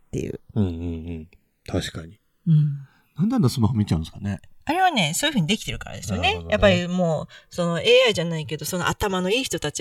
っていう。うんうんうん。確かに。うん。なんであんなスマホ見ちゃうんですかね。あれはね、そういうふうにできてるからですよね。ねやっぱりもう、その AI じゃないけど、その頭のいい人たち